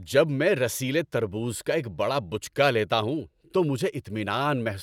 جب میں رسیلے تربوز کا ایک بڑا بچکا لیتا ہوں تو مجھے اطمینان